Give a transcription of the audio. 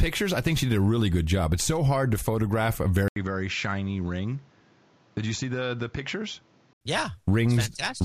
pictures? I think she did a really good job. It's so hard to photograph a very, very shiny ring. Did you see the the pictures? Yeah, rings. Fantastic.